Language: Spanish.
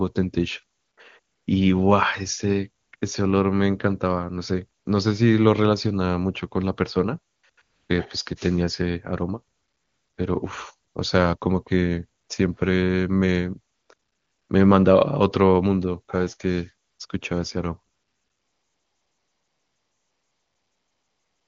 Temptation. Y guau, ese, ese olor me encantaba, no sé, no sé si lo relacionaba mucho con la persona, eh, pues que tenía ese aroma pero uff, o sea, como que siempre me, me mandaba a otro mundo cada vez que escuchaba ese aroma.